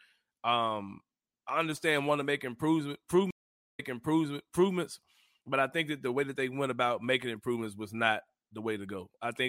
Um, I understand want to make improvements, but I think that the way that they went about making improvements was not the way to go. I think